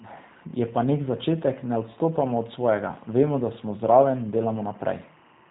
Je pa nek začetek, ne odstopamo od svojega, vemo, da smo zraven, delamo naprej.